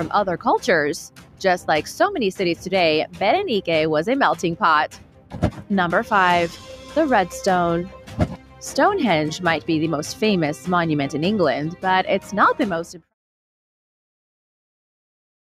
from other cultures. Just like so many cities today, Berenike was a melting pot. Number 5. The Rudston Stonehenge might be the most famous monument in England, but it's not the most impressive. The largest and most